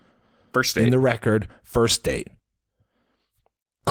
first date. in the record, first date.